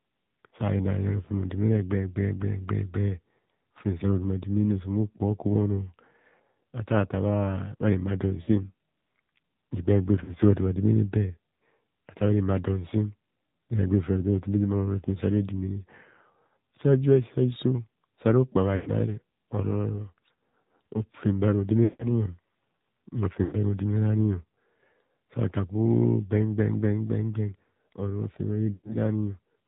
Sayina yina rofem odemene egbe egbe egbe egbe rofem sarodeme ne ozoma okpo okubhono satata bha rema don sen egba o egba rofem sa rodemademene be ata bhanemadon sem rofem onono egba o egba rofem saredemene sajibha sa hiso sara okpoho abhainare onono rofem be harodemene rofem be arodemene ani sabhakaku gben gben gben gben onono rofem aredemene ani